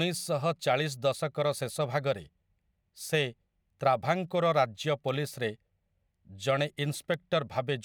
ଉଣେଇଶଶହ ଚାଳିଶ ଦଶକର ଶେଷଭାଗରେ, ସେ ତ୍ରାଭାଙ୍କୋର ରାଜ୍ୟ ପୋଲିସରେ ଜଣେ ଇନ୍ସପେକ୍ଟର ଭାବେ